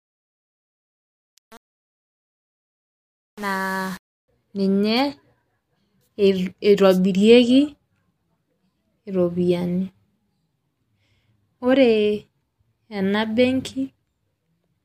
sapuk aisulbna ninye itobirieki iropiyiani ore enabenki